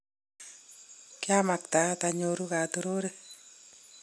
kiamaktaat ayoruu katorore